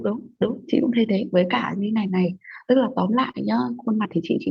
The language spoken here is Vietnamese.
đúng đúng chị cũng thấy thế với cả như này này tức là tóm lại nhá khuôn mặt thì chị chỉ